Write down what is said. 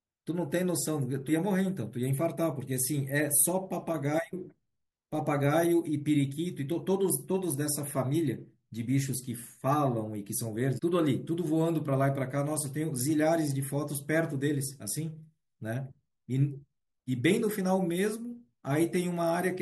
tu não tem noção, tu ia morrer então, tu ia infartar, porque assim, é só papagaio. Papagaio e periquito, e to- todos, todos dessa família de bichos que falam e que são verdes tudo ali, tudo voando para lá e para cá. Nossa, eu tenho zilhares de fotos perto deles, assim, né? E, e bem no final mesmo, aí tem uma área que